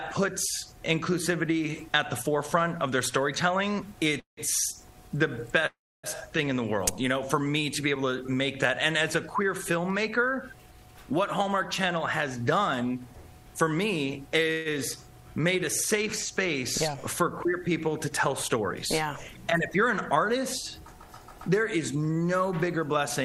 puts inclusivity at the forefront of their storytelling, it's the best thing in the world, you know, for me to be able to make that. And as a queer filmmaker, what Hallmark Channel has done for me is made a safe space yeah. for queer people to tell stories. Yeah. And if you're an artist, there is no bigger blessing